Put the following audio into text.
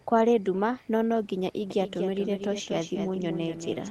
Kwarĩ nduma, na nonginya igĩatũmĩrĩre tocĩ ya thimũ nyone njĩra